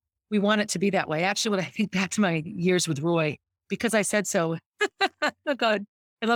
we want it to be that way. Actually, when I think back to my years with Roy, because I said so. oh God, I love